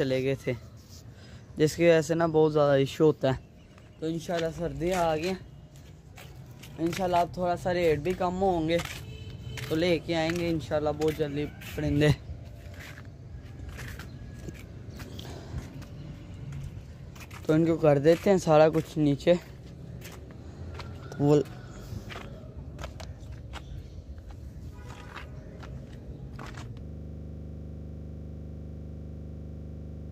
चले गए थे जिसकी वजह से ना बहुत ज़्यादा इशू होता है तो इन सर्दी आ गई इनशाला आप थोड़ा सा रेट भी कम होंगे तो लेके आएंगे इनशाला बहुत जल्दी परिंदे तो इनको कर देते हैं सारा कुछ नीचे तो वो